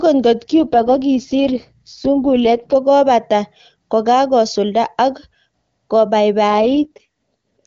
ngot Cuba kokisir sungulet kokakopata kokakosulda ak kopaipaiti ik